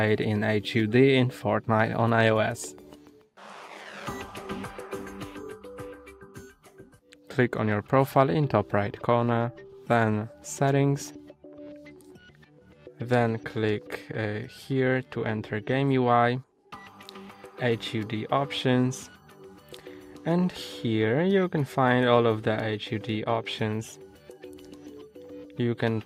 in HUD in Fortnite on iOS. Click on your profile in top right corner, then settings, then click uh, here to enter game UI, HUD options, and here you can find all of the HUD options you can